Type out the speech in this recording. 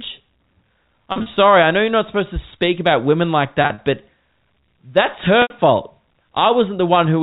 I'm sorry, I know you're not supposed to speak about women like that, but that's her fault. I wasn't the one who